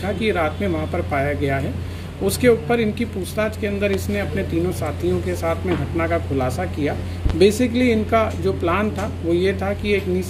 कि रात में वहाँ पर पाया गया है उसके ऊपर इनकी पूछताछ के अंदर इसने अपने तीनों साथियों के साथ में घटना का खुलासा किया बेसिकली इनका जो प्लान था वो ये था कि एक निसम